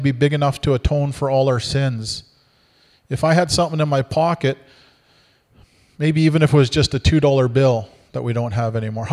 be big enough to atone for all our sins. If I had something in my pocket Maybe even if it was just a $2 bill that we don't have anymore. How